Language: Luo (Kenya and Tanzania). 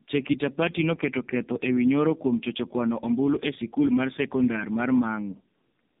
Chekitapati noketo ketho e wi Nyoro kuom chocho kwano ombulu e sikul mar sekondar mar Mang'u